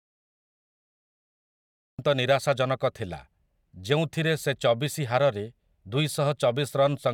ତାଙ୍କର ନିରାଶାଜନକ ଥିଲା, ଯେଉଁଥିରେ ସେ ଚବିଶି ହାରରେ ଦୁଇଶହଚବିଶ ରନ୍